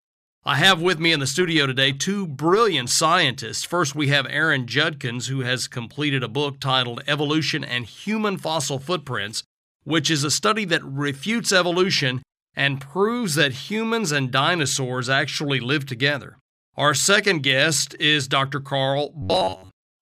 I have with me in the studio today two brilliant scientists. First, we have Aaron Judkins, who has completed a book titled Evolution and Human Fossil Footprints, which is a study that refutes evolution and proves that humans and dinosaurs actually lived together. Our second guest is Dr. Carl Baugh.